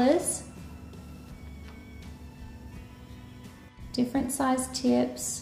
colors, different size tips,